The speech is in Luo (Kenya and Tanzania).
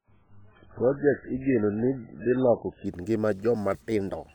Projekt igeno ni dhi loko kit ngima joma tindo.